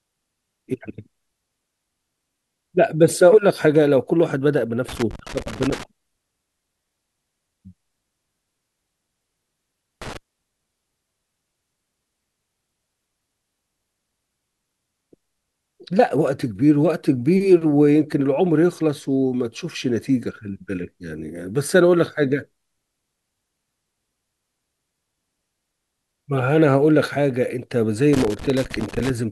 يعني لا بس اقول لك حاجه لو كل واحد بدا بنفسه واتقى ربنا لا وقت كبير وقت كبير ويمكن العمر يخلص وما تشوفش نتيجه خلي بالك يعني بس انا اقول لك حاجه ما انا هقول لك حاجه انت زي ما قلت لك انت لازم